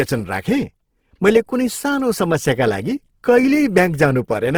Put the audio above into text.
राखेँ, मैले कुनै सानो समस्याका लागि कहिल्यै ब्याङ्क जानु परेन।